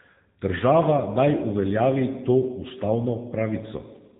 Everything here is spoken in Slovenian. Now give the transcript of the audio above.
Država naj uveljavi to ustavno pravico.